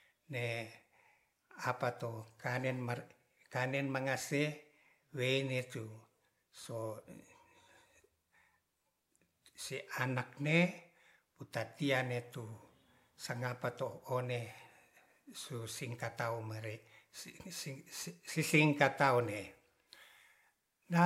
Ne apato kanen mar kanen mangase wene to se anak ne putatian ne to nangapa to one susingkat tau mer sisingkat taune na